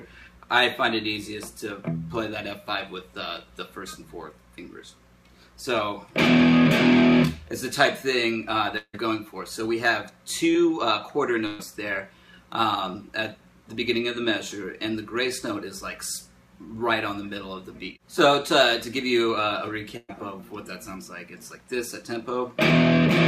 I find it easiest to play that F5 with uh, the first and fourth fingers. So it's the type thing uh, that going for. So we have two uh, quarter notes there um, at the beginning of the measure, and the grace note is like right on the middle of the beat. So to, to give you a, a recap of what that sounds like, it's like this at tempo.